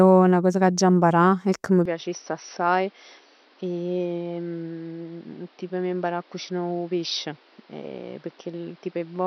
però 'na cosa che m'aggia mparà e che m' piacess assaje tipo a m' imparà 'a cucinà 'o pesce, pecchè tipo 'e